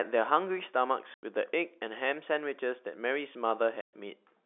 their hungry stomachs with the egg and ham sandwiches that Mary's mother had made